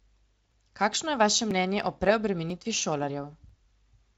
Kakšno je vaše mnenje o preobremenitvi šolarjev?